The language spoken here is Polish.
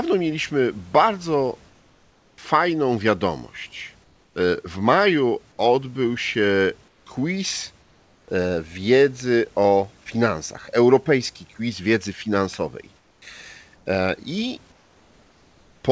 mieliśmy bardzo fajną wiadomość. E, w maju odbył się quiz e, wiedzy o finansach, europejski quiz wiedzy finansowej. E, I